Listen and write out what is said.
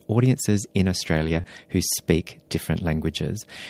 audiences in Australia who speak different languages